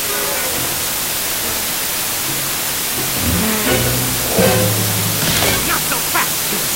yous